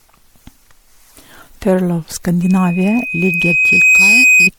"Pearl of Scandinavia" ligger til kai